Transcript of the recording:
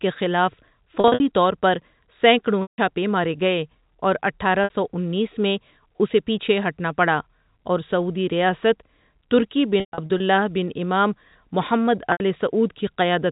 کے خلاف فوری طور پر سینکڑوں چھاپے مارے گئے اور اٹھارہ سو انیس میں اسے پیچھے ہٹنا پڑا اور سعودی ریاست ترکی بن عبداللہ بن امام محمد آلِ سعود کی قیادت